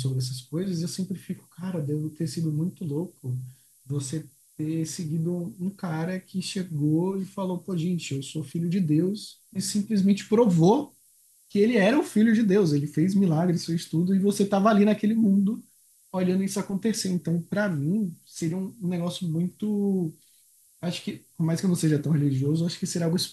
sobre essas coisas, e eu sempre fico, cara, deve ter sido muito louco você ter seguido um um cara que chegou e falou, pô, gente, eu sou filho de Deus, e simplesmente provou que ele era o filho de Deus, ele fez milagres, fez tudo, e você estava ali naquele mundo olhando isso acontecer. Então, para mim, seria um um negócio muito Acho que, por mais que eu não seja tão religioso, acho que seria algo